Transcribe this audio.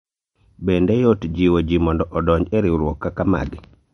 bende yot jiwo jii mondo odonji e riwruok kaka magi ?